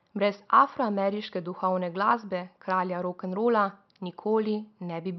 Brez afroameriške duhovne glasbe kralja rokenrola nikoli ne bi